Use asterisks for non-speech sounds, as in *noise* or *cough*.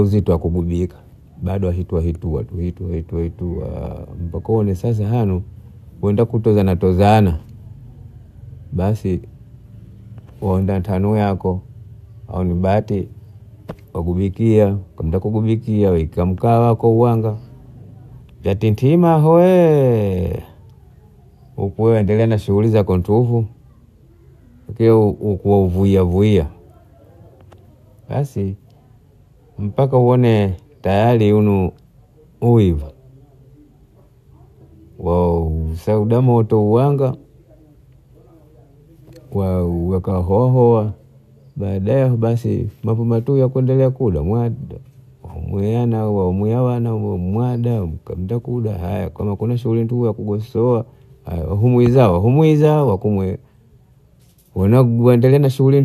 udazito wa kubigwa bado wahitua hitua tu hitua hitua *hesitation* mpaka uone sasa hanu waende kutozana tozana, basi wanda tanuu yako au ni bati wagubikia ntaenda kubigikia ntaanda mkaa wako huanga watitima weee huku wewe waendelea na shughuli zako ntuhu huku wauvia uvia basi mpaka uone tayari hunu *hesitation* wausauda moto uanga kwa kuweka hoho baadae basi mapema tu wakuendelea kula *hesitation* mwia wana mwia wana mwada kapita kuda kama kuna shughuli kugosoa humwiza humwiza wakumwe waendela na shughuli